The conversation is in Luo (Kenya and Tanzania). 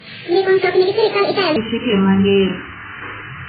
Ndiko mtokni gi sirkal itayo gi chike mager.